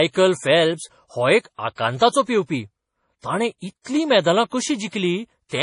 Michael Phelps हो एक आकांताचो पेंवपी. ताणें इतलीं मेदालां कशीं जिखलीं